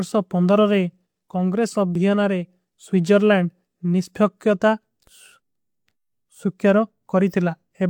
ରେ କଂଗ୍ରେସ ଅବ୍ଭୀଯନାରେ ସ୍ଵୀଜରଲୈଂଡ ନିସ୍ପକ୍ଯୋତା। ସୁକ୍ଯାରୋ କରୀ ତିଲା